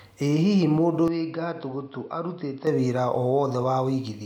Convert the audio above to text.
ĩ hihi mũndũ wĩ ngatũ gatũ nĩ arutite wĩra o wothe wa wĩigĩthĩa